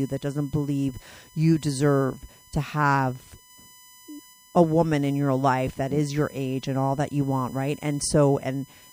that doesn't believe you deserve to have a woman in your life that is your age and all that you want, right? And so and